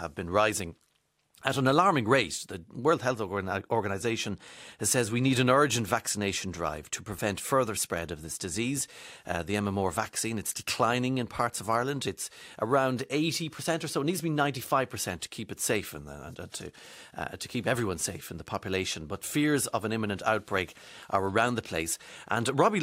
have been rising at an alarming rate. The World Health Organization says we need an urgent vaccination drive to prevent further spread of this disease. Uh, the MMR vaccine, it's declining in parts of Ireland. It's around 80% or so. It needs to be 95% to keep it safe and, uh, uh, to, uh, to keep everyone safe in the population. But fears of an imminent outbreak are around the place. And Robbie